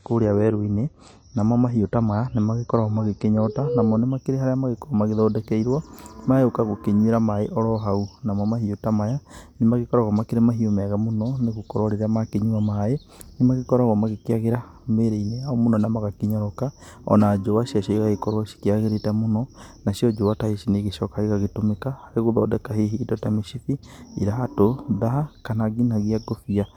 kũrĩa werũ-inĩ, namo mahiũ ta maya nĩmagĩkoragwo magĩkĩnyota namo nĩmagĩkoragwo magĩthondekeirwo magagĩũka gũkĩnyuira maaĩ oro hau, namo mahiũ ta maya nĩ magĩkoragwo makĩrĩ mahiũ mega mũno, nĩgũkorwo rĩrĩa magĩkĩnyua maaĩ , nĩ magĩkoragwo magĩkiagĩra mĩĩri-inĩ yao na magakĩnyoroka, ona njũũa cioa cigagĩkorwo cikĩagĩrĩte mũno, nacio njũũa ta ici nĩ igĩcokaga agagĩtumĩka, harĩ gũthondeka indo ta mĩcibi , iratũ, thaa kana nginyagia ngũbia.